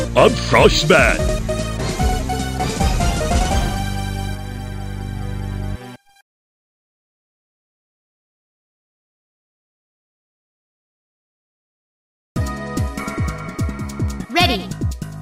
I'm Frostman.